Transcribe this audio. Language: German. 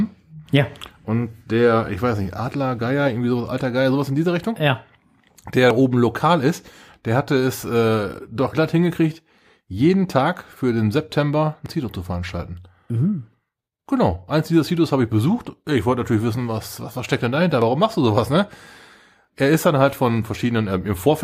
Ja. Und der, ich weiß nicht, Adler, Geier, irgendwie so alter Geier, sowas in dieser Richtung. Ja. Der da oben lokal ist, der hatte es äh, doch glatt hingekriegt, jeden Tag für den September ein Sito zu veranstalten. Mhm. Genau, eins dieser Silos habe ich besucht. Ich wollte natürlich wissen, was, was, was steckt denn dahinter? Warum machst du sowas, ne? Er ist dann halt von verschiedenen, äh, im Vorfeld